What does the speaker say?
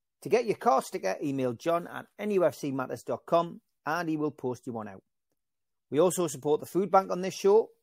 To get your car sticker, email john at nufcmatters.com and he will post you one out. We also support the food bank on this show.